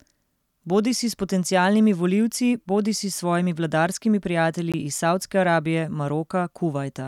Bodisi s potencialnimi volivci bodisi s svojimi vladarskimi prijatelji iz Saudske Arabije, Maroka, Kuvajta